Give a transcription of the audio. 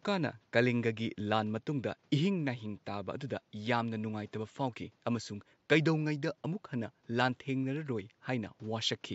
ꯑꯁꯣꯀꯥꯅ, ꯀꯂꯤꯡꯒꯒꯤ ꯂꯥꯟ ꯃꯇꯨꯡꯗ, ꯏꯍꯤꯡ ꯅꯥꯍꯤꯡ ꯇꯥꯕ ꯑꯗꯨꯗ ꯌꯥꯝꯅ ꯅꯨꯡꯉꯥꯏꯇꯕ ꯐꯥꯎꯈꯤ ꯑꯃꯁꯨꯡ ꯀꯩꯗꯧꯉꯩꯗ ꯑꯃꯨꯛ ꯍꯟꯅ ꯂꯥꯟꯊꯦꯡꯅꯔꯔꯣꯏ ꯍꯥꯏꯅ ꯋꯥꯁꯛꯈꯤ꯫